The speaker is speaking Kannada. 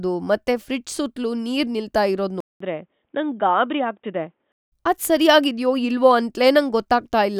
ಮತ್ತೆ ಫ್ರಿಡ್ಜ್ ಸುತ್ಲು ನೀರ್ ನಿಲ್ತಾ ಇರೋದ್‌ ನೋಡುದ್ರೆ ನಂಗ್‌ ಗಾಬ್ರಿ ಆಗ್ತಿದೆ; ಅದ್ ಸರ್ಯಾಗ್ ಇದ್ಯೋ ಇಲ್ವೋ ಅಂತ್ಲೇ ನಂಗ್ ಗೊತ್ತಾಗ್ತಾ ಇಲ್ಲ.